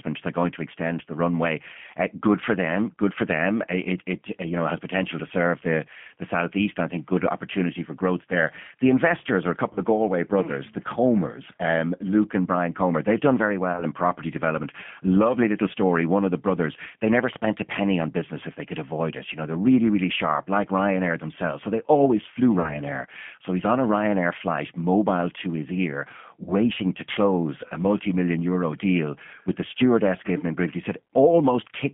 They're going to extend the runway. Uh, good for them. Good for them. Uh, it, it, it, uh, you know has potential to serve the the southeast. And I think good opportunity for growth there. The investors are a couple of Galway brothers, the Comers, um, Luke and Brian Comer. They've done very well in property development. Lovely little story. One of the brothers. They never spent a penny on business if they could avoid it. You know they're really really sharp, like Ryanair themselves. So they always flew Ryanair. So he's on a Ryanair flight, mobile to his ear, waiting to close a multi-million euro deal with the stewardess him and He said almost kicked